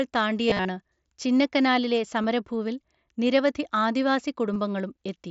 താണ്ടിയാണ് ചിന്നക്കനാലിലെ സമരഭൂവിൽ നിരവധി ആദിവാസി കുടുംബങ്ങളും എത്തി